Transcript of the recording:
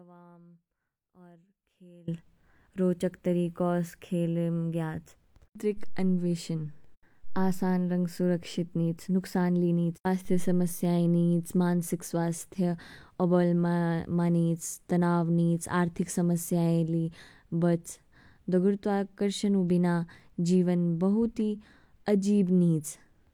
रोचक तरीकोस खेलम ग्याच। आंतरिक अन्वेषण, आसान रंग सुरक्षित नीच, नुकसान ली नीच, स्वास्थ्य समस्याएं ली नीच, मानसिक स्वास्थ्य अबोल मानिच, तनाव नीच, आर्थिक समस्याए ली बच। दो गुरुत्वाकर्षण ऊ बिना जीवन बहुत ही अजीब नीच। स